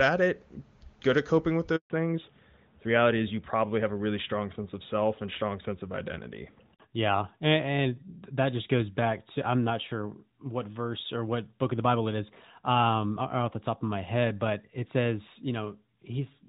at it, good at coping with those things, the reality is you probably have a really strong sense of self and strong sense of identity. Yeah, and, and that just goes back to I'm not sure what verse or what book of the Bible it is, um, off the top of my head, but it says, you know, he's